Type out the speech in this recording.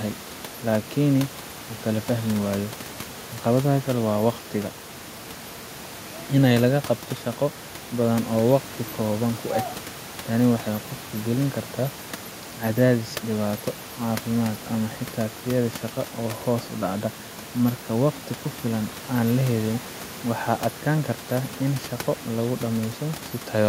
laakiin wuu kala fahmi waayo. Caqabadda kale waa waqtiga in la qabto shaqo badan oo waqti kooban ku eg. Tani waxay qofka gelin kartaa cadaadis, dhibaato caafimaad, ama xitaa tayada shaqada oo hoos u dhacda. Marka waqti ku filan aan la helin, waxaa adkaan karta in shaqo lagu dhammeeyo si tayo